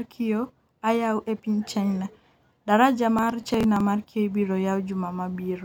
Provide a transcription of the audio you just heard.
kioo ayaw e piny china. daraja mar China mar kioo ibiro yaw juma mabiro